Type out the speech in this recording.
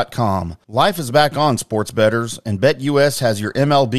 Life is back on, sports bettors, and BetUS has your MLB,